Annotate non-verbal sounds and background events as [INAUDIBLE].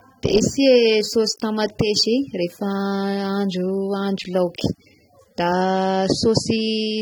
de sia sôsy tamatesy rehefa [HESITATION] ahandro ahandro laoky, da sôsy